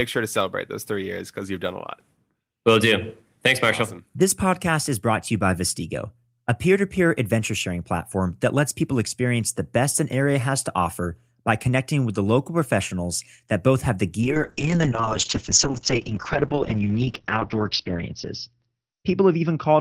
sure to celebrate those three years because you've done a lot. Will do. Thanks, Marshall. Awesome. This podcast is brought to you by Vestigo, a peer to peer adventure sharing platform that lets people experience the best an area has to offer by connecting with the local professionals that both have the gear and the knowledge to facilitate incredible and unique outdoor experiences. People have even called